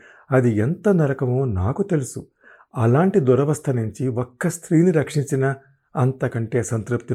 అది ఎంత నరకమో నాకు తెలుసు అలాంటి దురవస్థ నుంచి ఒక్క స్త్రీని రక్షించిన అంతకంటే సంతృప్తి